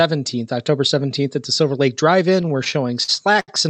17th, October 17th at the Silver Lake Drive In, we're showing Slacks and